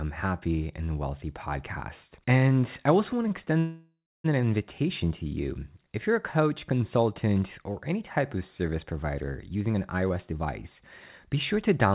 Happy and Wealthy podcast. And I also want to extend an invitation to you if you're a coach, consultant, or any type of service provider using an iOS device, be sure to